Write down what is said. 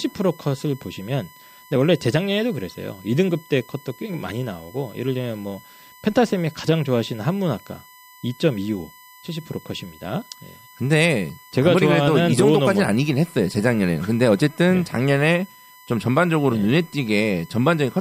70% 컷을 보시면 근데 원래 재작년에도 그랬어요. 2등급 때 컷도 꽤 많이 나오고 예를 들면 뭐 펜타쌤이 가장 좋아하시는 한문학과 2.25 70% 컷입니다. 예. 근데 제가 아무리 그래도 이 정도까지는 노 아니긴 했어요. 재작년에는. 근데 어쨌든 네. 작년에 좀 전반적으로 네. 눈에 띄게 전반적인